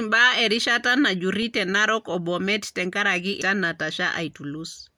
imbaa erishata najjuri te narok o Bomet tenkaraki enchan natasha aitulus,